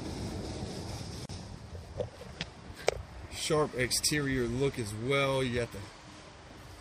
Sharp exterior look as well. You got the